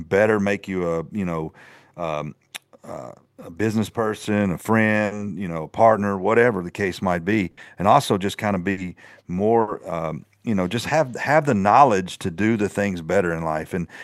better make you a you know um, uh, a business person, a friend, you know, a partner, whatever the case might be, and also just kind of be more. Um, you know, just have have the knowledge to do the things better in life, and